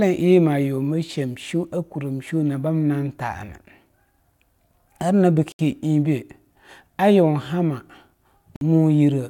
yi mayuwama sheim sheon, a kurem sheon na bam nan ta'ana. Ar nyina bke eingbei muyire